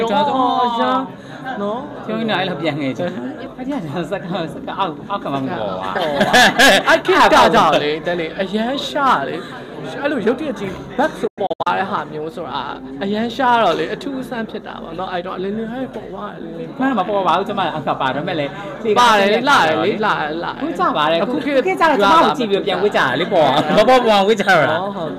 တော့အရန်နော်ကျုံးနေအဲ့လိုပြန်ငယ်ချင်းအဲ့ဒီကစက်ကစက်ကအောက်အောက်ကမှမပေါ်ပါအဲ့ခက်ကကြောက်လေတက်လေအရန်ရှာလေအဲ့လိုရုပ်တရက်ကြီး back ဆိုပေါ်သွားတဲ့ဟာမျိုးဆိုတာအရန်ရှာတော့လေအထူးအဆန်းဖြစ်တာပေါ့နော်အဲ့တော့အလင်းလင်းဟဲ့ပေါ်သွားလေမှန်ပါပေါ်ပါဘူးကျမအကပါတော့မဲ့လေပါတယ်လေလာတယ်လေလာလာခုကြပါတယ်အခုခေတ်ကြတော့ကျမကိုကြည့်ပြီးပြန်ဝေ့ကြတာလေပေါ်မပေါ်ပေါ်ဝေ့ကြတာဟုတ်တယ်ဟုတ်